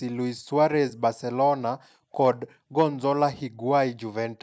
Lu? Suarez (Barcelona) kod Gonzalo Higua? (Juventus).